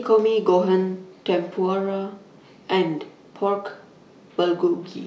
Takikomi Gohan Tempura and Pork Bulgogi